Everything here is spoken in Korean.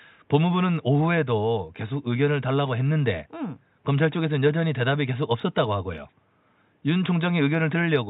법무부는 오후에도 계속 의견을 달라고 했는데 응. 음. 검찰 쪽에서는 여전히 대답이 계속 없었다고 하고요. 윤 총장의 의견을